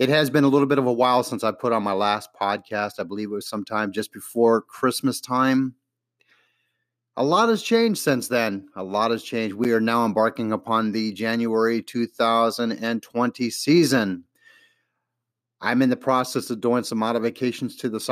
It has been a little bit of a while since I put on my last podcast. I believe it was sometime just before Christmas time. A lot has changed since then. A lot has changed. We are now embarking upon the January 2020 season. I'm in the process of doing some modifications to the